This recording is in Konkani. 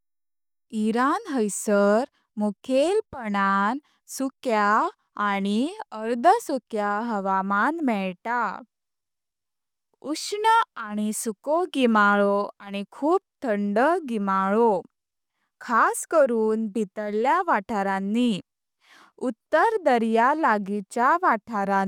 ईरान हैसार मुख्यलपणां सुख्या आनी अर्दासुख्या हावामान मेळता। उष्ण आनी सुको गढमाळो आनी खूप थांड गढमाळो। खास करून भितर्ल्या वाथारणि। उत्तर दर्या लागीच्या वाथारणि